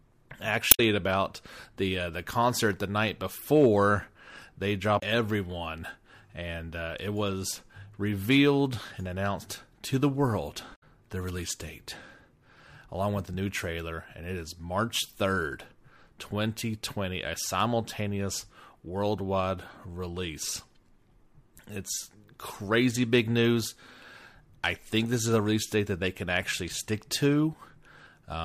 Actually, speculated about the uh, the concert the night before, they dropped everyone and uh, it was revealed and announced to the world the release date along with the new trailer and it is march 3rd 2020 a simultaneous worldwide release it's crazy big news i think this is a release date that they can actually stick to